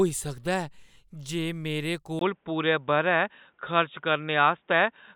होई सकदा ऐ जे मेरे कोल पूरे बʼरै खर्च करने आस्तै